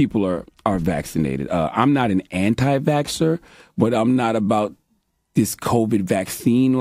people are are vaccinated. Uh, I'm not an anti-vaxxer, but I'm not about this COVID vaccine